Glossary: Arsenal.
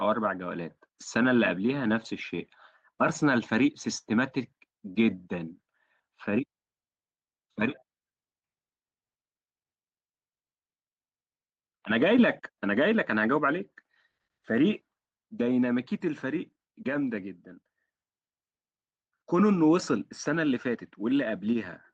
أو أربع جولات السنة اللي قبليها نفس الشيء أرسنال فريق سيستماتيك جدا فريق فريق أنا جاي لك أنا جاي لك أنا هجاوب عليك فريق ديناميكية الفريق جامدة جدا كونه إنه وصل السنة اللي فاتت واللي قبليها